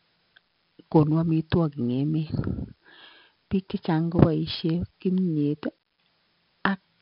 konu amitwoki eng emet biik chechang' koboisien kimiet ak